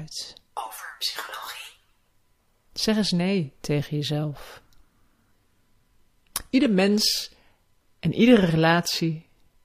uit. Over psychologie? Zeg eens nee tegen jezelf. Ieder mens en iedere relatie